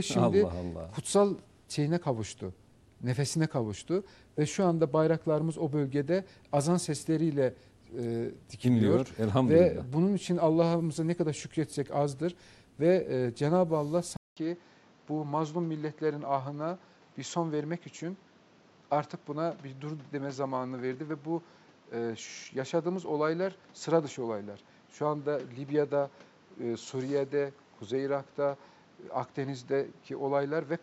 şimdi Allah Allah. kutsal şeyine kavuştu. Nefesine kavuştu ve şu anda bayraklarımız o bölgede azan sesleriyle e, dikiliyor. elhamdülillah. Ve bunun için Allah'ımıza ne kadar şükretsek azdır ve e, Cenab-ı Allah sanki bu mazlum milletlerin ahına bir son vermek için artık buna bir dur deme zamanını verdi ve bu e, yaşadığımız olaylar sıra dışı olaylar. Şu anda Libya'da, e, Suriye'de, Kuzey Irak'ta, Akdeniz'deki olaylar ve